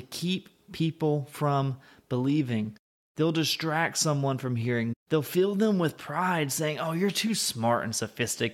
keep people from believing. They'll distract someone from hearing. They'll fill them with pride, saying, Oh, you're too smart and sophisticated